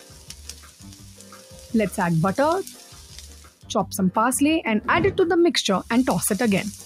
Let's add butter, chop some parsley and add it to the mixture and toss it again.